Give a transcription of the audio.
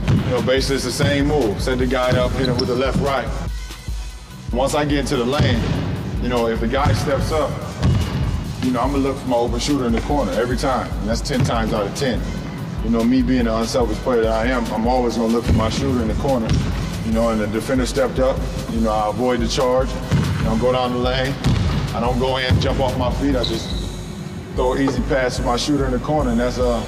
you know, basically it's the same move. Set the guy up, hit him with the left right. Once I get into the lane, you know, if the guy steps up, you know, I'm gonna look for my open shooter in the corner every time. And that's 10 times out of 10. You know, me being the unselfish player that I am, I'm always gonna look for my shooter in the corner. You know, and the defender stepped up, you know, I avoid the charge, I'm go down the lane, I don't go in and jump off my feet. I just throw an easy pass to my shooter in the corner, and that's, uh,